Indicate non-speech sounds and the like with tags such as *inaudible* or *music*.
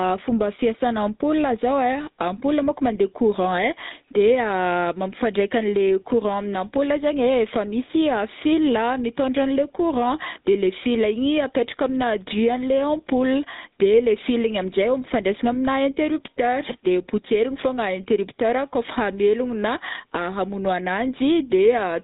*hesitation* Fomba fiasana ampoule zao ai, ampoule monko mandeha courant ai, de *hesitation* mampifandraika anlecourant amina ampoule zegny ai efa misy fil mitondra anlecourant, de le fil igny apetraka amina douille anleampoule, de le fil igny amnjai ampifandraisingy amina interrupteur, de potserigny fogna interrupteur kô fa hamelogno na hamogno agnanjy de *hesitation*